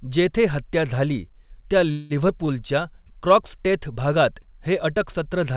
जेथे हत्या झाली त्या लिव्हरपूलच्या क्रॉक्सटेथ भागात हे अटकसत्र